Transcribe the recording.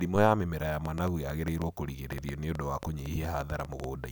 Mĩrimũ ya mĩmera ya managu yagĩrĩirwo kũrigĩrĩrio nĩ ũndũ wa kũnyihia hathara mũgũnda-ini.